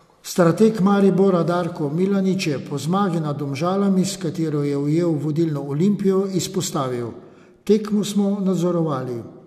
Strateg Maribora Darko Milanič je po zmagi nad Domžalami, s katero je ujel vodilno Olimpijo, izpostavil: "Tekmo smo nadzorovali.